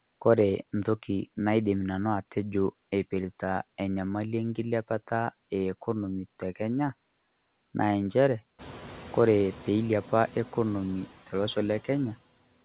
Kore ntoki naidim nanu atejo eipirta enyamali e nkilepata e economy te Kenya naa enchere kore peilepa economy to losho le Kenya